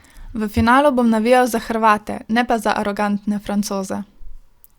V finalu bom navijal za Hrvate, ne pa za arogantne Francoze.